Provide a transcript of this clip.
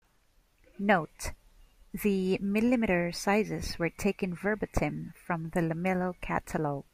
Note: The mm sizes were taken verbatim from the Lamello Catalogue.